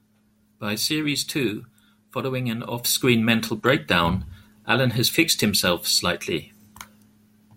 By series two, following an off-screen mental breakdown, Alan has fixed himself slightly.